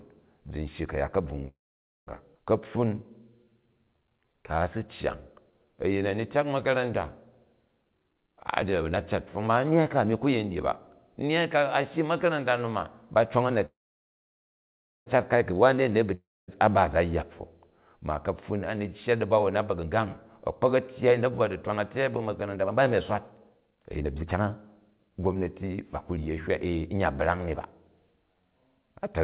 zin shyi kayat kabvung ka kapfun, kuna si cyang, a̱yin a̱ni tyak ma̱ka̱ranta hat a̱ nat cat. Pfong na, nnyyai ka a̱ni ku yin dyi ba. Nnyyai ka a shyi umakaranta nu ma ba cong a̱ na̱ cat kai ku wani a̱mi abu a̱ ba u̱ za yya pfong, ma kaptun a ni cyang da̱bawom na ba̱gungang, a̱kpok a̱ iyyai u na̱bvwa chitwang, a̱ swat a̱yin a̱ byyi kyang o na hywa gobna̱ti ba ku ryi a hywa ee, n ya brang ni ba. A̱